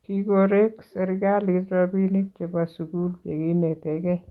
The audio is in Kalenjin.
kigoreek serikalit robinik chebo sugul cheginietegei